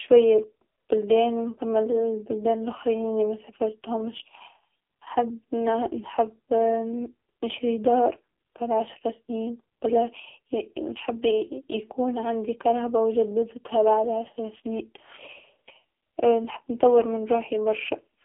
شويا بلدان، نكمل البلدان لوخرين لمسافرتهمش، حب-نحب نشري دار بعد عشر سنين و لا نحب يكون عندي كهربا و جددتها بعد عشر سنين نحب نطور من روحي برشا،